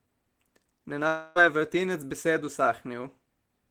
Nenadoma je vrtinec besed usahnil.